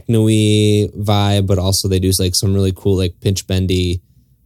techno-y vibe, but also they do like some really cool like pinch bendy